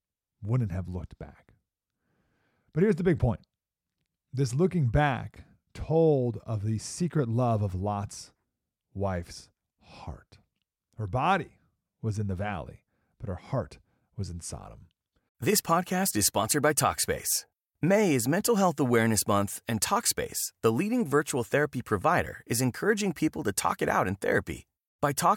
wouldn't have looked back. But here's the big point this looking back told of the secret love of Lot's wife's heart. Her body was in the valley, but her heart was in Sodom. This podcast is sponsored by Talkspace. May is Mental Health Awareness Month, and Talkspace, the leading virtual therapy provider, is encouraging people to talk it out in therapy. By